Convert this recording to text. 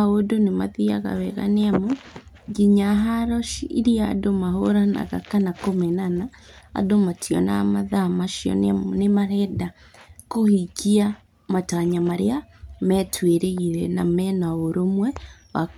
maũndũ nĩmathiaga wega nĩ amu, kinya haro iria andũ mahũranaga kana kũmenana, andũ mationaga mathaa macio nĩamu nĩmarenda kũhingia matanya marĩa metuĩrĩire na mena ũrũmwe wa